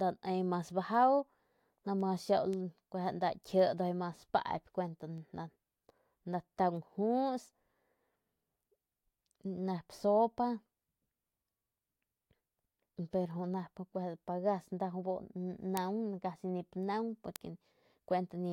Ne mas baju no ma xiau ru kijie nda mas paap kuent ne taun njus nep sopa pero nju pagas deru naun